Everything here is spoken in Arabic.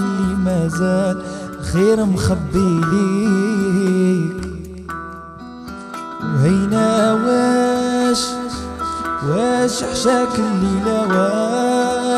بلي مازال خير مخبي ليك وهينا واش واش حشاك الليلة واش